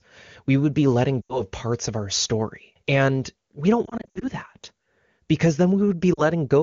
We would be letting of parts of our story. And we don't want to do that because then we would be letting go